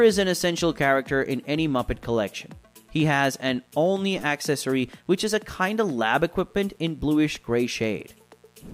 is an essential character in any Muppet collection. He has an only accessory, which is a kind of lab equipment in bluish gray shade.